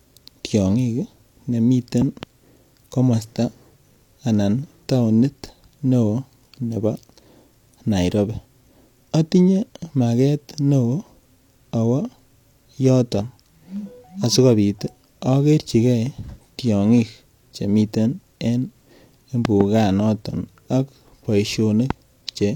tiong'ik nemi komosta anan taonit neo ne bo Nairobi atinye maget neo awo yoton asikobit akerchike tiong'ik chemiten mbukanato ak boisionik